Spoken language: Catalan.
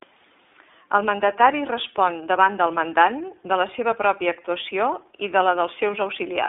El mandatari respon davant del mandant de la seva pròpia actuació i de la dels seus auxiliars.